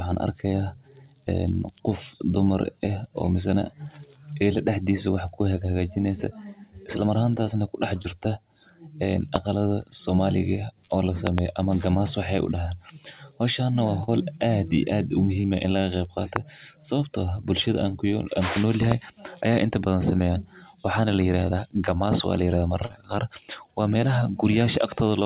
waxaan arkayaa, een, qof dumar ah oo masana eey la dhahdhiisa wax ku heeg hageynaysa. Isla maranta aasan ku dhax jirta, een, aqalada Soomaaliyeed oo la sameeyo ama gamaas waxay u dhahaan. Hawshana waa hol aadi aad u muhiima ah in la qeyb qaato sababtoo ah bulshada aan ku yool anku nool yahay ayaa inta badan sameyaan. Waxaan la leeyahay gamaas waa la leeyahay mararka qaar. Waa meel aha guriyayaasha agteeda